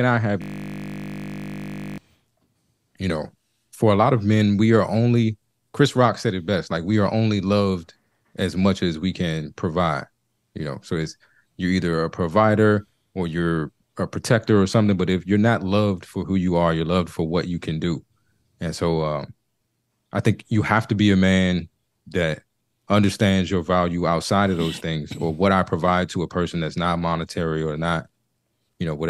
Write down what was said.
and I have you know, for a lot of men, we are only Chris Rock said it best, like we are only loved as much as we can provide you know so it's you're either a provider or you're a protector or something but if you're not loved for who you are you're loved for what you can do and so um, i think you have to be a man that understands your value outside of those things or what i provide to a person that's not monetary or not you know